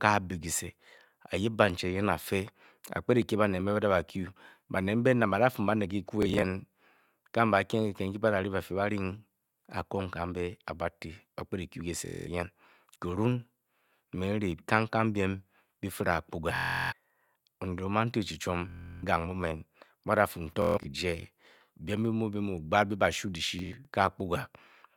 a-bi kyise. a-yip banche eyen a-fe a-kpet ekye banet mbe badakyu. Nang badafim banet kyiku eyen a mbe ba-kye ng kyikit nkyi badane sane bafi ba-ri ng, a-koo kambe a-ti, ba-kpet ekyu ke kyise eyen kurum, nn|ri, kang kang byem byi|firi akuga. Onet ooman ti echi chwom ngang mu emen Mu adafu, n-tong ng kyije byem byimumu byi|firi ke akpuga